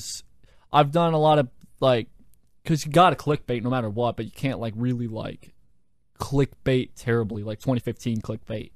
Cuz I've done a lot of like cuz you got to clickbait no matter what, but you can't like really like clickbait terribly like 2015 clickbait.